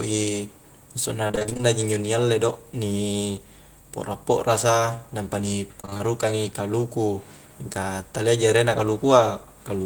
i massuna daging na ji injo ni alle do, ni po'ra-porasa nampa ni pangarukang i kaluku mingka tania ji ere na kalukua